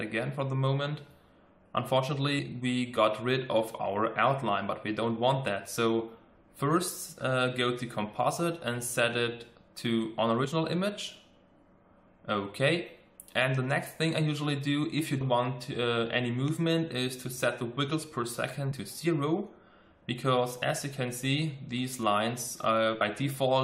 again for the moment. Unfortunately, we got rid of our outline, but we don't want that. So first uh, go to composite and set it to on original image. Okay. And the next thing I usually do if you don't want uh, any movement is to set the wiggles per second to zero because as you can see, these lines uh, by default